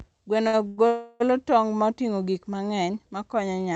Gweno golo tong' moting'o gik mang'eny makonyo